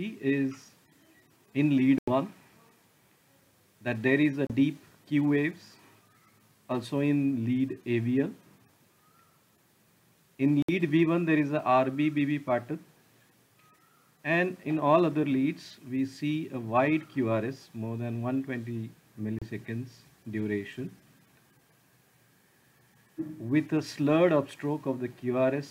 is in lead 1 that there is a deep Q waves also in lead AVL. In lead V1 there is a RBBB pattern and in all other leads we see a wide QRS more than 120 milliseconds duration with a slurred upstroke of the QRS